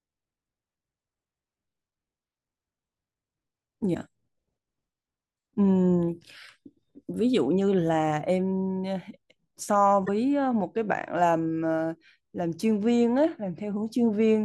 dạ Ừ, ví dụ như là em ờ, so với ờ, một cái bạn làm ờ, làm chuyên viên á làm theo hướng chuyên viên